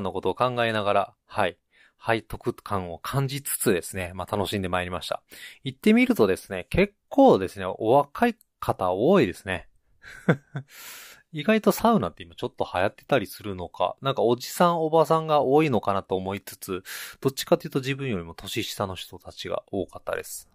んのことを考えながら、はい、背徳感を感じつつですね、まあ楽しんでまいりました。行ってみるとですね、結構ですね、お若い方多いですね。意外とサウナって今ちょっと流行ってたりするのか、なんかおじさんおばさんが多いのかなと思いつつ、どっちかというと自分よりも年下の人たちが多かったです。